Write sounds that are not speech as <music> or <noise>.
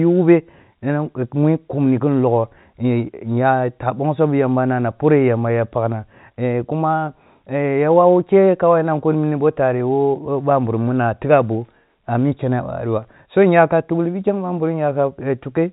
yu wube <unintelligible> nyata mongso bi yamba ya pakhna e kuma e ya waw uke nakini muni wo tare wo bamburum muna tigha bukh a nu kene bani ba so nya ka tulli bikyang banburum nyake e tuke